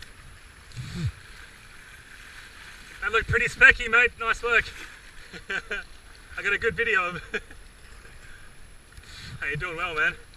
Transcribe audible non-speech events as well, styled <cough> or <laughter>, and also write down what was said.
That looked pretty specky, mate. Nice work. <laughs> I got a good video of it. <laughs> hey, you're doing well, man.